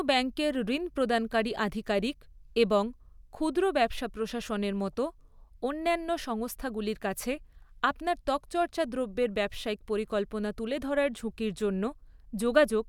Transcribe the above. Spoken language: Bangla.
ব্যাঙ্কের ঋণ প্রদানকারী আধিকারিক এবং ক্ষুদ্র ব্যবসা প্রশাসনের মতো অন্যান্য সংস্থাগুলির কাছে আপনার ত্বকচর্চা দ্রব্যের ব্যবসায়িক পরিকল্পনা তুলে ধরার ঝুঁকির জন্য যোগাযোগ